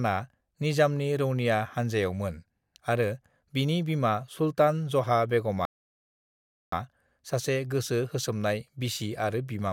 खाना निजामनि रौनिया हानजायावमोन आरो बिनि बिमा सुल्तान जहा बेग'मा सासे गोसो होसोमनाय बिसि आरो